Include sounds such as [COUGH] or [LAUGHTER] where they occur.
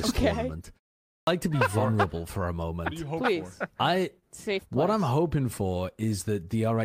this [LAUGHS] okay. tournament. like to be [LAUGHS] vulnerable for a moment. Please. For? I safe. Place. What I'm hoping for is that DRX